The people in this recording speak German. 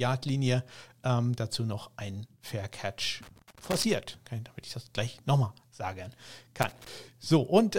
ähm, dazu noch ein Fair Catch forciert, damit ich das gleich nochmal sagen kann. So, und